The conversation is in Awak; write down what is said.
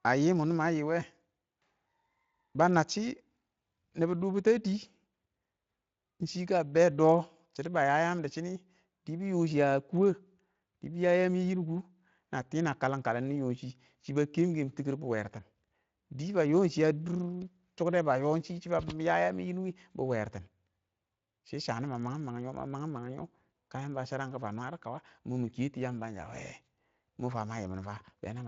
ə yɪ wunɪ ma yiwe, ba nə shɪ nibe dʊbʊ ə dɪ, ɪng shɪ kə be dɔ shɪdo bə yə yaan dɪ shɪnɪ, dɪ biyo shɪ a kuwɛ dɪ bɪ ya yaam yɛ nɪn kʊ na tɪ ɪng nə kələm-kələm nɪ yɔshɪ, shɪ ba keken titir bɪ wertɪn, dɪ ba yɔɔ shɪ a dʊr chukdɛ bə yɔɔ shɪ ba ya yaam yɛ yɪn wɪn kʊ bɪ wertin, shɪ shanɪ ɪng mɔ mangim-mangim yo kə yamba shirəm kʊ ba nwado kawa ing mɔ mɪ ketu yamba sha wɛ, mɔ fə ma yimɪn be nama